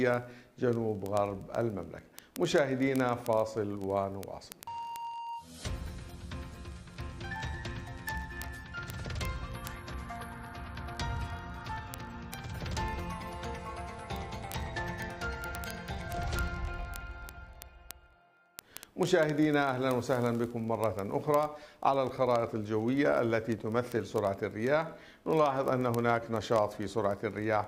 جنوب غرب المملكة مشاهدينا فاصل ونواصل مشاهدينا أهلا وسهلا بكم مرة أخرى على الخرائط الجوية التي تمثل سرعة الرياح نلاحظ أن هناك نشاط في سرعة الرياح